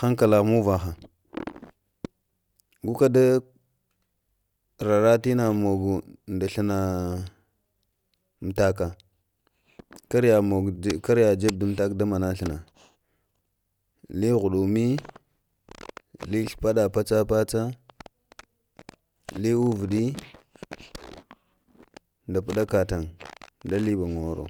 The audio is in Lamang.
hankələhə muvəha gokə də rərə tə innə mogo də ghlənə uəŋtəkə kərə kərə jaɓe dume uəŋtaka innə ghləna lə ghuɗumi, le thləpəɗa pəcəpə-cə li wəcuɗe də puɗəkə təŋ də le ɓangoro